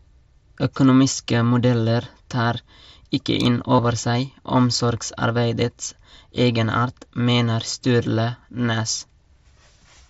Økonomiske modeller tar ikke inn over seg omsorgsarbeidets egenart, mener Sturle Næss.